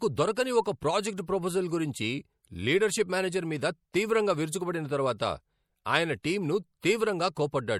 దొరకని ఒక project proposal గురించి లీడర్షిప్ మేనేజర్ మీద తీవ్రంగా విరుచుకుపడిన తరువాత, ఆయన టీంను తీవ్రంగా కోప్పడ్డాడు.